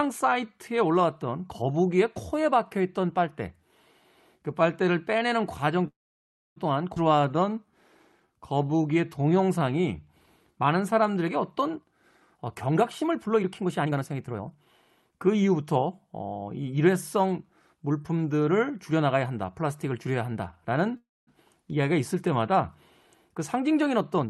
사이트에 올라왔던 거북이의 코에 박혀있던 빨대. 그 빨대를 빼내는 과정 동안 고통스러워하던 거북이의 동영상이 많은 사람들에게 어떤 어, 경각심을 불러일으킨 것이 아닌가 하는 생각이 들어요. 그 이후부터 어, 이 일회성 물품들을 줄여나가야 한다. 플라스틱을 줄여야 한다라는 이야기가 있을 때마다 그 상징적인 어떤